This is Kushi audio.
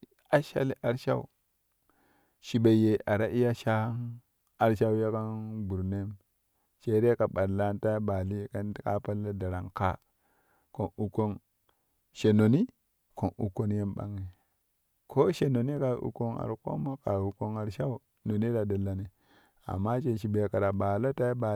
asali arshau shiɓoi ye a ta iya sha arshau ye kan gbidineim sai dai ke badilaan tai ɓaali kɛn ukkon yen bangi koo she nonii kaa ukkon arƙomo kaa ukkon arshau noni ta ɗellani amma she shiɓoi kɛ ta ɓaalo fai